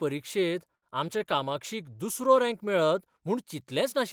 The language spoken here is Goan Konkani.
परिक्षेंत आमच्या कामाक्षीक दुसरो रँक मेळत म्हूण चितलेंच नाशिल्लें